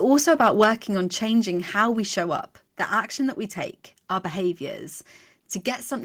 also about working on changing how we show up, the action that we take, our behaviors. To get something